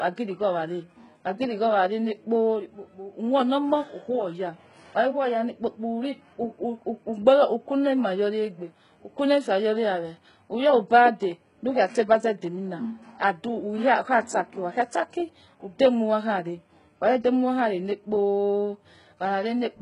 wagi loigwo wale, wa loigwo khare le kpo li kpo kpo ukho lomo wa khue ya, ukuh ema yowegbe ukuli efia yooi awel iyo ubade lukhai seyi eha sade mila ukha saki ukha saki udemu wokhare, ukla ghe